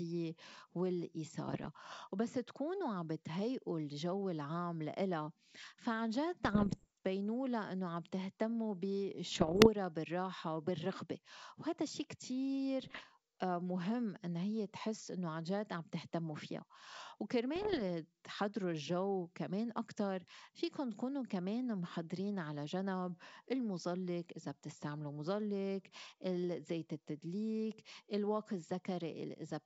والإثارة وبس تكونوا عم بتهيئوا الجو العام لإلها فعن جد عم تبينوا لها انه عم تهتموا بشعورها بالراحه وبالرغبه وهذا شيء كتير آه، مهم ان هي تحس انه عن جد عم تهتموا فيها وكرمال تحضروا الجو كمان اكثر فيكم تكونوا كمان محضرين على جنب المزلق اذا بتستعملوا مزلق زيت التدليك الواق الذكري اذا